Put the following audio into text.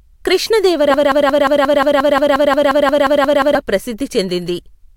కృష్ణదేవరాయల ప్రసిద్ధి చెందింది.